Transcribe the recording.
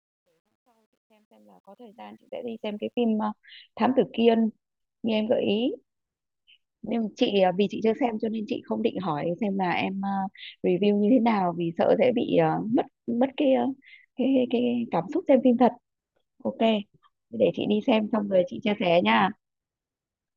để hôm sau chị xem xem là có thời gian chị sẽ đi xem cái phim ờ, Thám Tử Kiên như em gợi ý nhưng chị ờ, vì chị chưa xem cho nên chị không định hỏi xem là em ờ, review như thế nào vì sợ sẽ bị ờ, mất mất cái ờ, cái cái cái cảm xúc xem phim thật ok để chị đi xem xong rồi chị chia sẻ nha